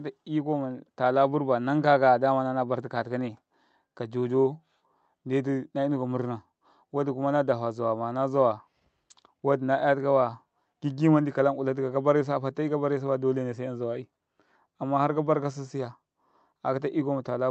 kata iko matala burba nankakaya dama nana bartu katikane kajojo ndetu nayu yunuka mburna, waddikuma na dafa zawama, najawa wadi na 'yatikawaya, giɗ gimandi kalan ulayikau ka kabaresu baya fittai ɗolene se yanzawa i amma har kabar kasu zuya akata iko matala